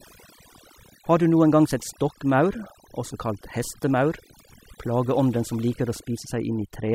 Har du noen gang sett stokkmaur , også kalt hestemaur, plageånden som liker å spise seg inn i